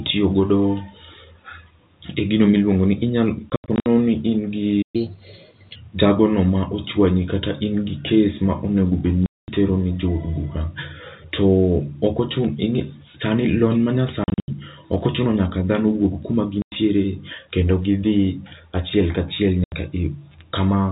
itiyo godo e gino miluongo ni inyalo kapo nono ni in gi jago no ma ochuanyi kata in gi case ma onego obedni itero ne jood bura. To okochuno sani lony na nyasani, ok ochuno nyaka dhano wuog kuma gintiere kendo gidhi achiel kachiel nyaka i kama